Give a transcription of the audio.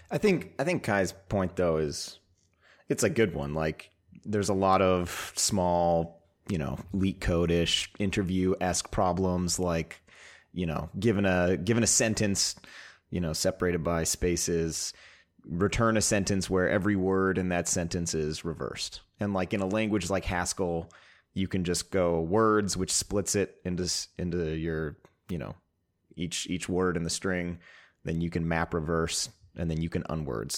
I think I think Kai's point though is it's a good one. Like there's a lot of small, you know, LeetCode ish interview esque problems like, you know, given a given a sentence, you know, separated by spaces, return a sentence where every word in that sentence is reversed. And like in a language like Haskell, you can just go words, which splits it into into your, you know, each each word in the string. Then you can map reverse and then you can unwords